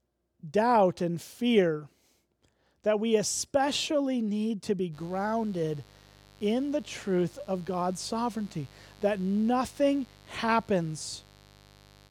doubt and fear that we especially need to be grounded in the truth of God's sovereignty, that nothing happens